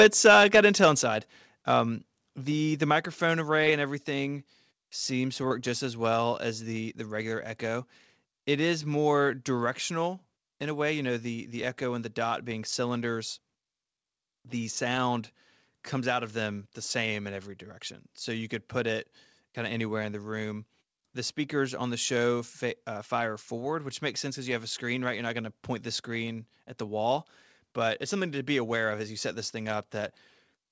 it's uh, got Intel inside. Um, the the microphone array and everything seems to work just as well as the the regular echo. It is more directional in a way, you know, the the echo and the dot being cylinders, the sound comes out of them the same in every direction. So you could put it kind of anywhere in the room. The speakers on the show fa- uh, fire forward, which makes sense because you have a screen, right? You're not going to point the screen at the wall, but it's something to be aware of as you set this thing up that